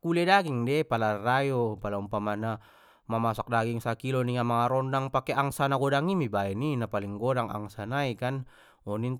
gule daging dei pala ari rayo pala umpamana marmasak daging sakilo ningia marondang pake angsa na godang i mei ibaen i na paling godang angsa nai kan oni